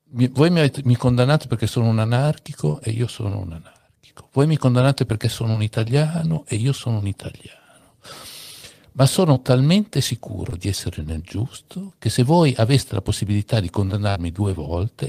mi, voi mi, avete, mi condannate perché sono un anarchico e io sono un anarchico dico. Voi mi condannate perché sono un italiano e io sono un italiano. Ma sono talmente sicuro di essere nel giusto che se voi aveste la possibilità di condannarmi due volte